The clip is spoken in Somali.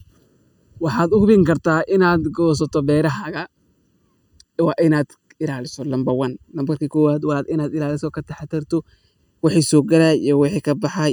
waxad u hubin karta inad goosato beeraha oo inad ka ilaaliso, ka taxadartoo. Si aad u hubiso inaad hesho baradhada macaan ee goosan, waxaad fiirin kartaa midabka korkooda,